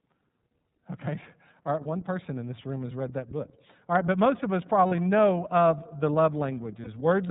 Okay. All right, one person in this room has read that book. All right, but most of us probably know of the love languages words